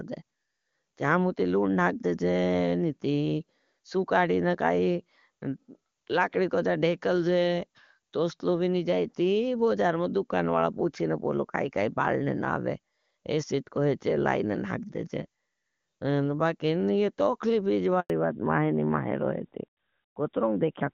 जाई जामूती लुन नाक देजे नी। ती सूकाडी न काई लाकडी कोई धेकल जे तो स्लो भी नी जाई थी। बोजार में दुकान वाला पूछी न बोलो काई काई बाले न आवे एसिट कोहे चे लाई न नाक देजे न बाके नी। ये तोकली बीज़ वाली बात महे नी महे रोहे थी कोटरोंग देखा।